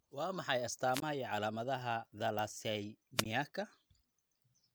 Waa maxay astamaha iyo calaamadaha thalassaemiaka?